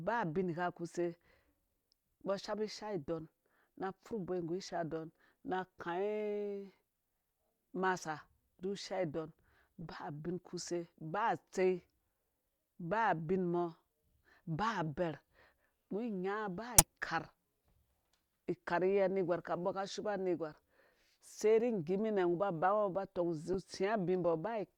ba ubingha. kuse umbɔ ashabi ishadɔn na apfurh bɔi nggu ishadɔn na akai umasa duk ishadɔm ba ubin. kuse ba atsei ba ubin mɔ ba abɛrh ungo inyaɔ ba ikar ikar iyiryɛ umbɔ ka ishiba anegwar seiru ingimine ungo uba ubango ungo uba utɔng uzu itsi abimbɔ ba